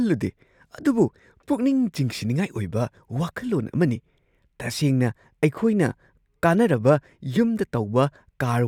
ꯈꯜꯂꯨꯗꯦ ꯑꯗꯨꯕꯨ ꯄꯨꯛꯅꯤꯡ ꯆꯤꯡꯁꯤꯟꯅꯤꯡꯉꯥꯏ ꯑꯣꯏꯕ ꯋꯥꯈꯜꯂꯣꯟ ꯑꯃꯅꯤ! ꯇꯁꯦꯡꯅ ꯑꯩꯈꯣꯏꯅ ꯀꯥꯟꯅꯔꯕ ꯌꯨꯝꯗ ꯇꯧꯕ ꯀꯥꯔ